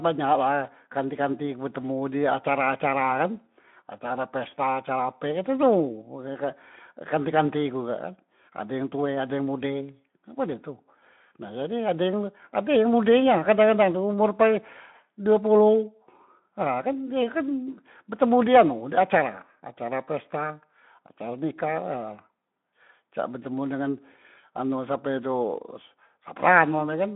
banyak la kanti- kanti betemu di acara- acara kan, acara pesta acara ape kan temu ge kanti- kanti ku kak kan, ade yang tue ade yang mude kan model tu, nah jadi ade yang mude nya kadang- kadang umor pay due poloh, ha kan die kan betemu di anu di acara, acara pesta, acara nikah, cak betemu dengan anu ha sape tu sapran umpame kan